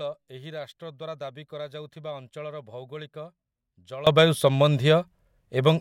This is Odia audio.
ଏହି ରାଷ୍ଟ୍ର ଦ୍ୱାରା ଦାବି କରାଯାଉଥିବା ଅଞ୍ଚଳର ଭୌଗୋଳିକ, ଜଳବାୟୁ ସମ୍ବନ୍ଧୀୟ, ଏବଂ